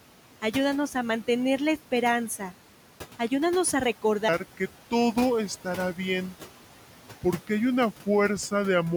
Ayúdanos a mantener la esperanza. Ayúdanos a recordar que todo estará bien, porque hay una fuerza de amor